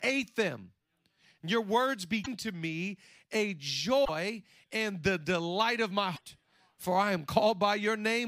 ate them. Your words to me a joy and the delight of my heart. For I am called by your name,